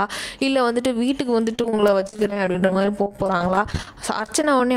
இல்லை வந்துட்டு வீட்டுக்கு வந்துட்டு உங்களை வச்சுக்கிறேன் அப்படின்ற மாதிரி போக போகிறாங்களா அர்ச்சனா உடனே